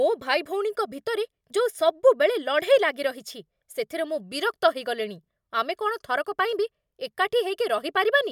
ମୋ ଭାଇଭଉଣୀଙ୍କ ଭିତରେ ଯୋଉ ସବୁବେଳେ ଲଢ଼େଇ ଲାଗିରହିଛି, ସେଥିରେ ମୁଁ ବିରକ୍ତ ହେଇଗଲିଣି । ଆମେ କ'ଣ ଥରକ ପାଇଁ ବି ଏକାଠି ହେଇକି ରହିପାରିବାନି?